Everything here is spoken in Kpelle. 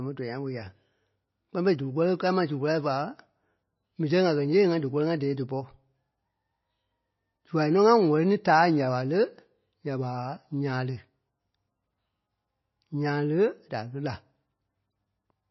ḿve tɔ̃yâ môi ya. Kpɛ́ni fêi dí wɛ́li káa ḿa zu kulâi ɓa, mii sɛŋ a kɛ̀ ńyêei ŋá dí kɔ́ri ŋá dɛ̀ɛ dípɔ. Zuai nɔ́ ŋá ŋwɛli ní tâai ǹya ɓa lé, ǹya ɓaa nyàle. Nyàle da ɣîla,